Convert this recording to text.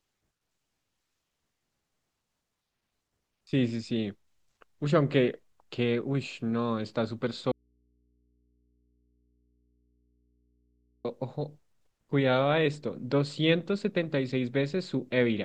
Sí, sí, sí. Uy, aunque, que, uy, no, está súper o- ojo, cuidado a esto, 276 veces su Evira.